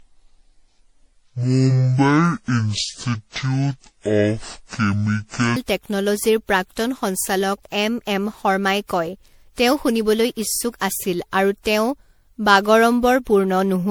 মুম্বাইৰ institute of chemical টেকন'লজীৰ প্ৰাক্তন সঞ্চালক এম এম শৰ্মাই কয়, তেওঁ শুনিবলৈ ইচ্ছুক আছিল আৰু তেওঁ বাগাড়ম্বৰপূৰ্ণ